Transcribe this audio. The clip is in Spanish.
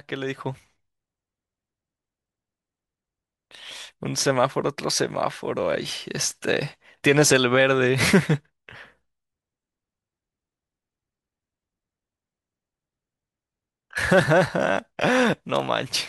¿Qué le dijo? Un semáforo, otro semáforo. Ay, este, tienes el verde. No